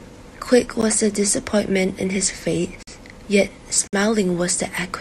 Quick was the disappointment in his face, yet smiling was the